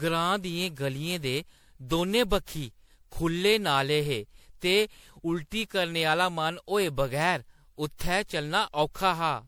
ग्रांऽ दियें ग'लियें दे दौनें बक्खी खु'ल्ले नाले हे ते उल्टी करने आह्‌ला मन होए बगैर उत्थै चलना औखा हा।